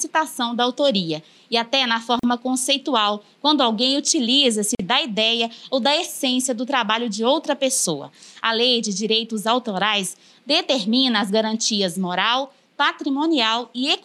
citação da autoria, e até na forma conceitual, quando alguém utiliza-se da ideia ou da essência do trabalho de outra pessoa. A Lei de Direitos Autorais determina as garantias moral, patrimonial e